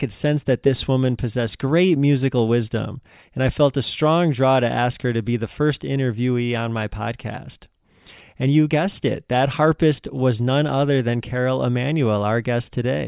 could sense that this woman possessed great musical wisdom, and I felt a strong draw to ask her to be the first interviewee on my podcast. And you guessed it, that harpist was none other than Carol Emanuel, our guest today.